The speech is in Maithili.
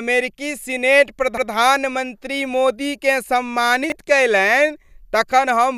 अमेरिकी सीनेट प्रधानमन्त्री मोदीकेँ सम्मानित कयलनि तखन हम